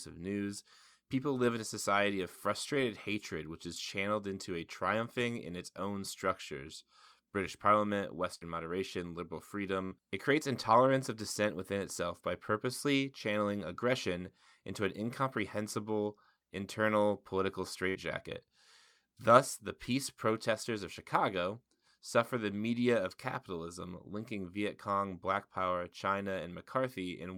of news. People live in a society of frustrated hatred, which is channeled into a triumphing in its own structures. British Parliament, Western moderation, liberal freedom. It creates intolerance of dissent within itself by purposely channeling aggression into an incomprehensible internal political straitjacket. Thus, the peace protesters of Chicago suffer the media of capitalism, linking Viet Cong, Black Power, China, and McCarthy in